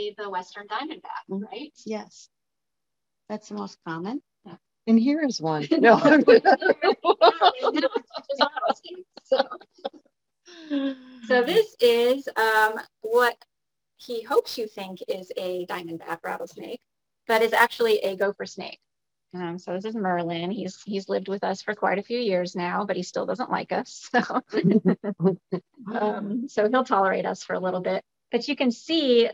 the Western diamondback, mm -hmm. right? Yes. That's the most common. Yeah. And here is one. No. so this is um, what he hopes you think is a diamondback rattlesnake, but is actually a gopher snake. Um, so this is Merlin. He's he's lived with us for quite a few years now, but he still doesn't like us. So, um, so he'll tolerate us for a little bit. But you can see